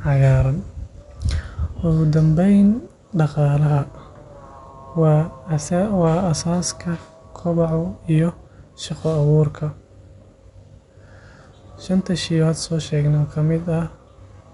cagaaran. Ugu dambeyn, ECONOMY (dhaqaalaha) waa aasaaska koboca iyo shaqo-abuurka.